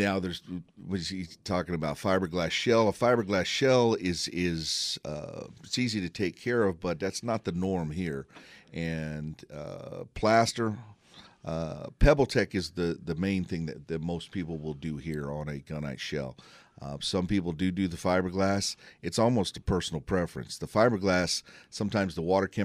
now there's was he talking about fiberglass shell. A fiberglass shell is is uh, it's easy to take care of, but that's not the norm here. And uh, plaster, uh, PebbleTec is the the main thing that, that most people will do here on a gunite shell. Uh, some people do do the fiberglass. It's almost a personal preference. The fiberglass, sometimes the water